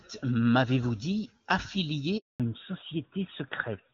êtes, m'avez-vous dit, affilié une société secrète.